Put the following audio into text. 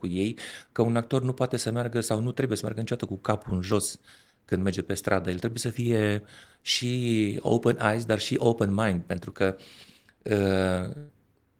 cu ei că un actor nu poate să meargă sau nu trebuie să meargă niciodată cu capul în jos când merge pe stradă. El trebuie să fie și open eyes, dar și open mind, pentru că uh,